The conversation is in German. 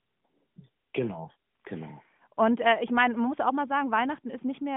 Genau, genau. Und äh, ich meine, man muss auch mal sagen, Weihnachten ist nicht mehr